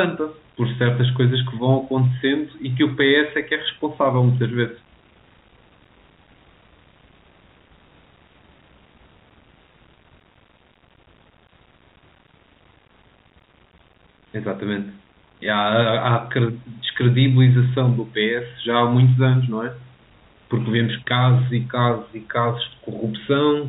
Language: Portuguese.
por certas coisas que vão acontecendo e que o PS é que é responsável muitas vezes. Exatamente. E Há, há cre- descredibilização do PS já há muitos anos, não é? Porque vemos casos e casos e casos de corrupção,